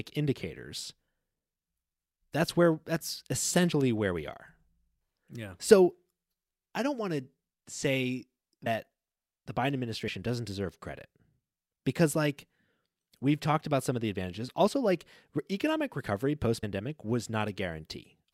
indicators, that's where that's essentially where we are. Yeah. So I don't want to say that the Biden administration doesn't deserve credit because like we've talked about some of the advantages. Also like re- economic recovery post pandemic was not a guarantee.